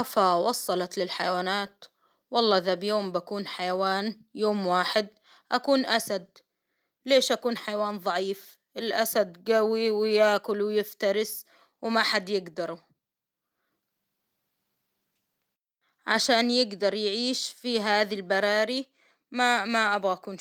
أفى وصلت للحيوانات؟ والله ذا بيوم بكون حيوان يوم واحد أكون أسد، ليش أكون حيوان ظعيف؟ الأسد قوي وياكل ويفترس وما حد يجدره، عشان يجدر يعيش في هذي البراري، ما -ما أبغى أكون